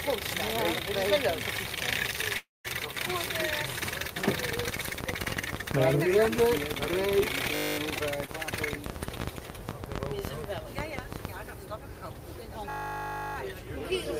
foto's maken. Ja. Dat is wel leuk. Ja, Ja, ja, ja, dat is